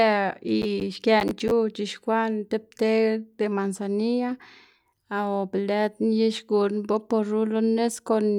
y xkëꞌná c̲h̲u c̲h̲ixkwaꞌná tib te de mansaniya be lëdna i xguná boporu lo nis kon